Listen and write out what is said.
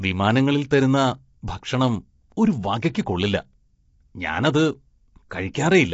വിമാനങ്ങളില്‍ തരുന്ന ഭക്ഷണം ഒരു വകയ്ക്ക് കൊള്ളില്ല, ഞാന്‍ അത് കഴിക്കാറേയില്ല.